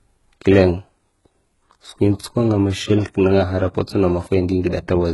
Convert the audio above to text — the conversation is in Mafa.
klèng skwi n'tsukonga a patsina a man har maffay ndi ngidè ataway